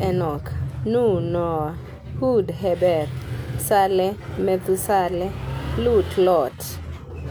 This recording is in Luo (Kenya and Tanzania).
(Enoch), Nuh (Noah), Hud (Heber), Saleh (Methusaleh), Lut (Lot).